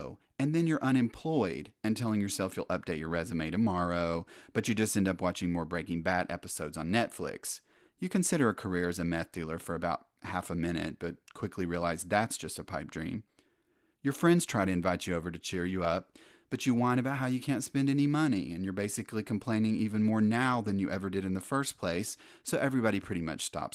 And then you're unemployed and telling yourself you'll update your resume tomorrow, but you just end up watching more Breaking Bad episodes on Netflix. You consider a career as a meth dealer for about half a minute, but quickly realize that's just a pipe dream. Your friends try to invite you over to cheer you up, but you whine about how you can't spend any money, and you're basically complaining even more now than you ever did in the first place, so everybody pretty much stops